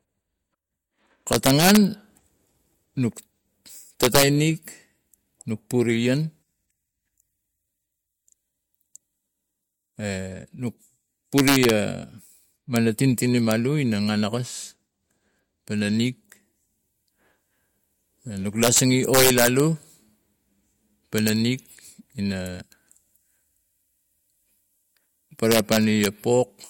Katangan nuk tata enik nok puraian nok pura mana tintinim alu lasenge oil lalu pana nik ina paraipan ne pok